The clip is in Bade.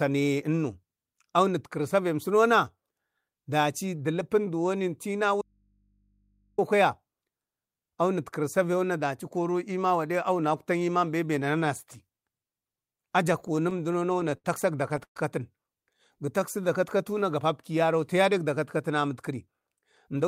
sanaye enno awunitkira savam cunona, daci dalapin duwonin tinawun kwaya awunit kiri savai daci koro iimayu de awu naktai bembe wuna nasti aja konum duno wuna taksak jlakatkatu gi taksi jlakatkatu no ga pakpi yaro teya duk dakatkatau amitkiri emdo